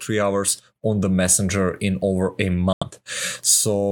three hours on the messenger in over a month. So